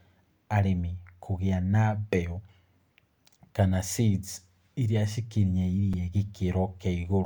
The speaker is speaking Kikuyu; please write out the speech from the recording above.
arĩmi kũgĩa na mbeũ ,kana seeds iria cikinyĩirie gĩkĩro kĩa igũrũ,